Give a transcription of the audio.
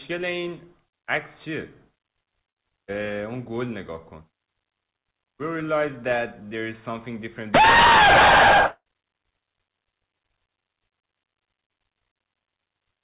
مشکل این عکس چیه؟ اون گل نگاه کن. We realize that there is something different.